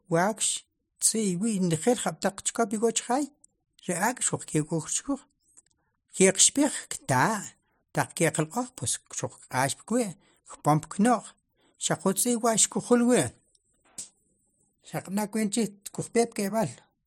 wakx tz'i' nejel ri jab'taq chkop ik'o chjaay ri ak' xuq ke k'o kchkuj ke'q xb'ij ktaa' taq ke'qlq'o pues xuq kq'ax pqwi' kpon pikno'j xaq ju tz'i' wa xkujulwi' xaq qb'na' kuent chriij xkujpe pk'eyb'al